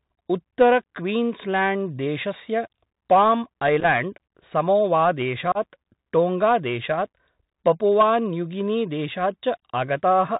उत्तरक्वीन्स्ल्याण्ड्देशस्य Palm Island, समोवादेशात्, टोङ्गादेशात्, पपुवान्यूगिनीदेशात् च आगताः